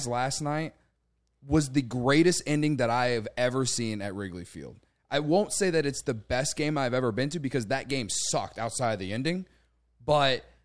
last night was the greatest ending that I have ever seen at Wrigley Field. I won't say that it's the best game I've ever been to because that game sucked outside of the ending, but